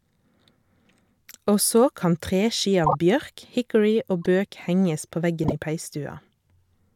Og så kan treski av bjørk, hickory og bøk henges på veggen i peisestua.